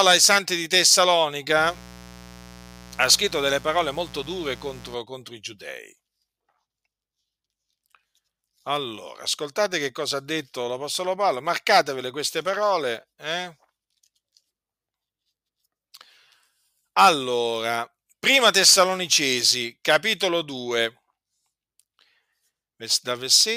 ai Santi di Tessalonica ha scritto delle parole molto dure contro, contro i giudei. Allora, ascoltate che cosa ha detto l'Apostolo Paolo, marcatevele queste parole. Eh? Allora, Prima Tessalonicesi, capitolo 2, dal